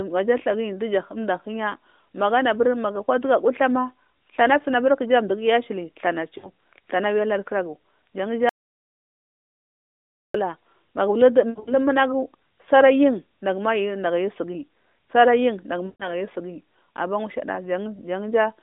maga thlaguyi ndu mdu ahiya magunubari kodugu awuthama thlana asuni aburi mduguwa ashili thlana chu thlana awi alarkuragu janja subula bula maju ulu munagu sar ayu naguma naguma ayu suguyi suriyin nagana ayu suguyin aban mushada janga